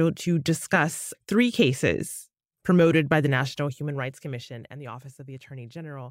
to discuss three cases promoted by the National Human Rights Commission and the Office of the Attorney General.